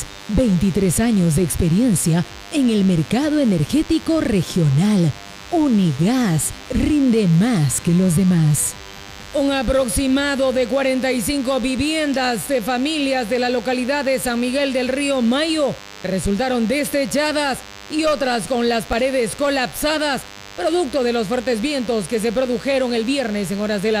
23 años de experiencia en el mercado energético regional. Unigas rinde más que los demás. Un aproximado de 45 viviendas de familias de la localidad de San Miguel del Río Mayo resultaron destechadas y otras con las paredes colapsadas Producto de los fuertes vientos que se produjeron el viernes en horas de la